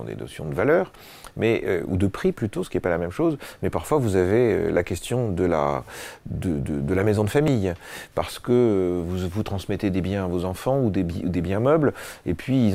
des notions de valeur, mais, euh, ou de prix plutôt, ce qui n'est pas la même chose. Mais parfois, vous avez euh, la question de la, de, de, de la maison de famille, parce que vous, vous transmettez des biens à vos enfants ou des, ou des biens meubles, et puis ils